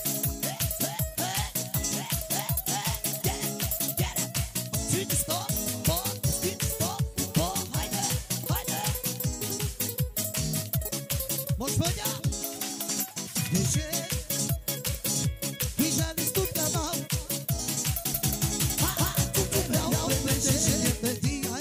Most mondja!